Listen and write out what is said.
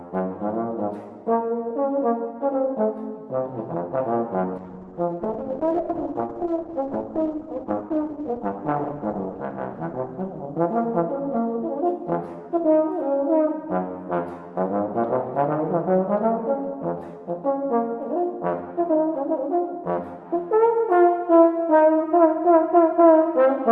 tomorrow.